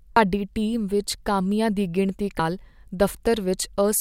ਸਾਡੀ ਟੀਮ ਵਿਚ ਕਾਮਿਆਂ ਦੀ ਗਿਣਤੀ ਨਾਲ ਦਫ਼ਤਰ ਵਿੱਚ